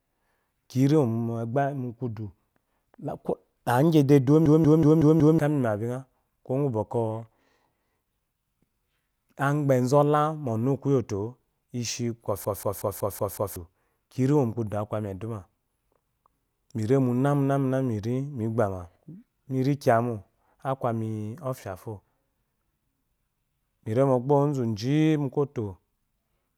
kiya irimo mukkudu aku gyi ede chuwo mima binga kuwo gu bwɔkwɔ agbezu ola mu ɔnu korto 'o ishi kofi kiya irimo mu kudu akwami eduma miremune muna mirimigbama minkiyi mo akwami ofiao mere mogba wozu ji mu koiito